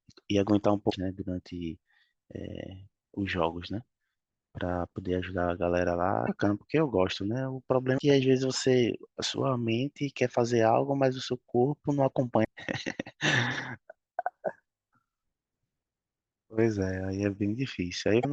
e aguentar um pouco né, durante eh, os jogos, né, para poder ajudar a galera lá. bacana, porque eu gosto, né? O problema que às vezes você, a sua mente quer fazer algo, mas o seu corpo não acompanha Pois é, aí é bem difícil. Aí eu imaginando